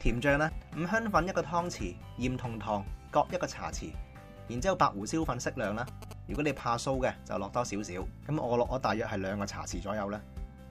甜醬咧，五香粉一個湯匙，鹽同糖各一個茶匙，然之後白胡椒粉適量啦。如果你怕酥嘅，就落多少少。咁我落我大約係兩個茶匙左右啦。